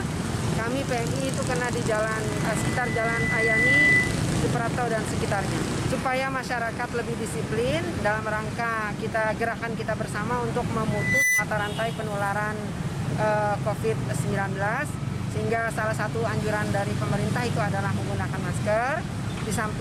kami PMI itu kena di jalan eh, sekitar jalan Ayani, Suprato dan sekitarnya. Supaya masyarakat lebih disiplin dalam rangka kita gerakan kita bersama untuk memutus mata rantai penularan eh, COVID-19 sehingga salah satu anjuran dari pemerintah itu adalah menggunakan masker di samping